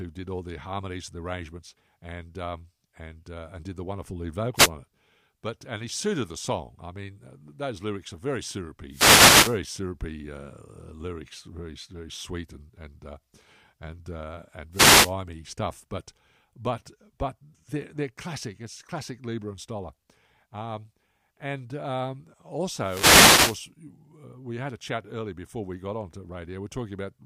who did all the harmonies and the arrangements and um, and uh, and did the wonderful lead vocal on it. But and he suited the song. I mean, uh, those lyrics are very syrupy, very syrupy uh, lyrics, very very sweet and and uh, and uh, and very rhymy stuff. But but but they're, they're classic. It's classic Leiber and Stoller. Um, and um, also, of course, uh, we had a chat earlier before we got onto radio. We're talking about